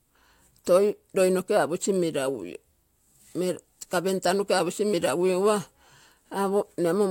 toi loinoke aposi melaguio kapenta nko aposi melagu egua apo mne amo